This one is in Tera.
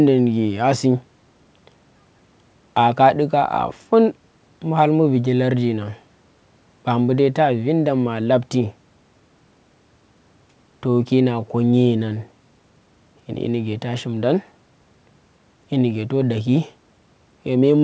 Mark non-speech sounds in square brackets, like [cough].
ndike a si, [noise] aa ka dukya a fun, mbu har mbu viti larji naan. Ba mbu dai ta vin dam maa labti toki naa kon nye yinang yin kyi ndike ta shimdang, kyi nike to daki ye mamuna